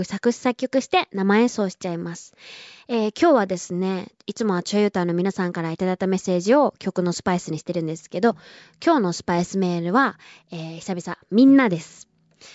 作詞作曲して生演奏しちゃいます。えー、今日はですね、いつもはちょい歌の皆さんからいただいたメッセージを曲のスパイスにしてるんですけど、今日のスパイスメールは、えー、久々、みんなです。